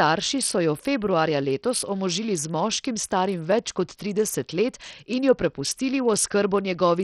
starši so jo februarja letos omožili z moškim, starim več kot trideset let in jo prepustili v oskrbo njegovi